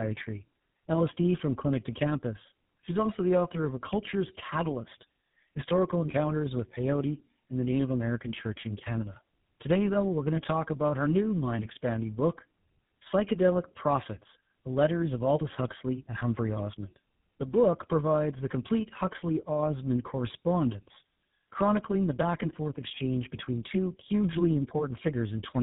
Psychiatry LSD from Clinic to Campus. She's also the author of A Culture's Catalyst Historical Encounters with Peyote and the Native American Church in Canada. Today, though, we're going to talk about her new mind expanding book, Psychedelic Prophets The Letters of Aldous Huxley and Humphrey Osmond. The book provides the complete Huxley Osmond correspondence, chronicling the back and forth exchange between two hugely important figures in 20th